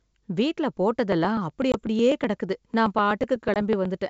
வீட்டில் போட்டதெல்லாம் அப்படி அப்படியே கிடக்குது நான் பாட்டில கிளம்பி வந்துட்டேன்.